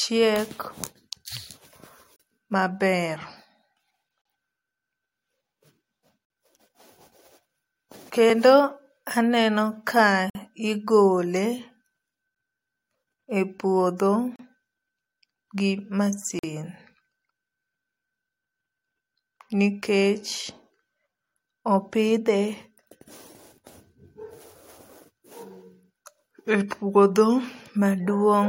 ochiek maber. Kendo aneno ka igole e puodho gi masin. Nikech opidhe e puodho maduong'